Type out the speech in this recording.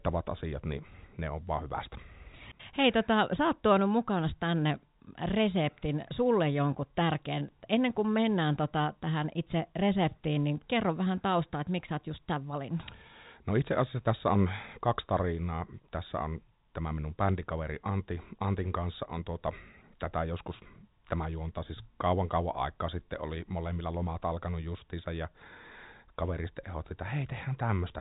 opettavat asiat, niin ne on vaan hyvästä. Hei, tota, sä oot tuonut mukana tänne reseptin, sulle jonkun tärkeän. Ennen kuin mennään tota, tähän itse reseptiin, niin kerro vähän taustaa, että miksi sä oot just tämän valinnut. No itse asiassa tässä on kaksi tarinaa. Tässä on tämä minun bändikaveri Antti. Antin kanssa on tuota, tätä joskus tämä juontaa siis kauan kauan aikaa sitten oli molemmilla lomat alkanut justiinsa ja kaveri sitten ehdotti, että hei, tehdään tämmöistä.